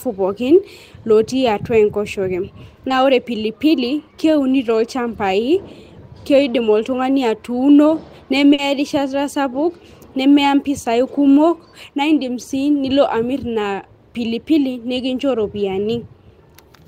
pookin lotii atua enkoshoke . Naa ore pilipili keuni toolchambai , keidim oltungani atuuno nemeya erishata sapuk nemeya mpisai kumok naa indim sii nilo amir ina pilipili nikincho ropiyiani.